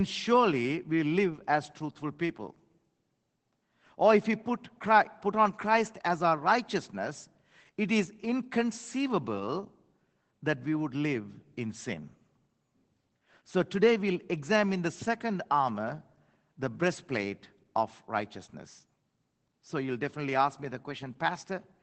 surely we live as truthful people. Or if we put, Christ, put on Christ as our righteousness, it is inconceivable that we would live in sin. So today we'll examine the second armor, the breastplate of righteousness. So you'll definitely ask me the question, Pastor,